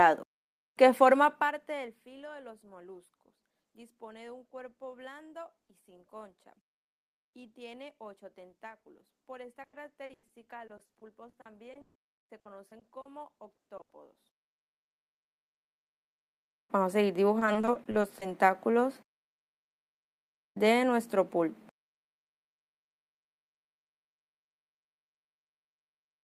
que forma parte del filo de los moluscos. Dispone de un cuerpo blando y sin concha y tiene ocho tentáculos. Por esta característica, los pulpos también se conocen como octópodos. Vamos a seguir dibujando los tentáculos de nuestro pulpo.